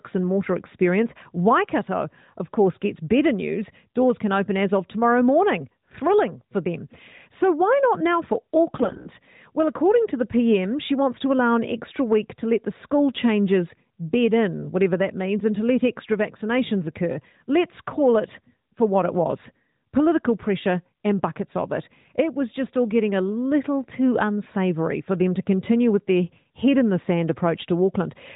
bricks and mortar experience. Waikato, of course, gets better news. Doors can open as of tomorrow morning. Thrilling for them. So, why not now for Auckland? Well, according to the PM, she wants to allow an extra week to let the school changes bed in, whatever that means, and to let extra vaccinations occur. Let's call it for what it was political pressure, and buckets of it. It was just all getting a little too unsavoury for them to continue with their head in the sand approach to Auckland.